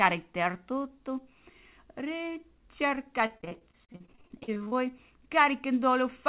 carattere tutto ricercatezze. E voi, caricandolo,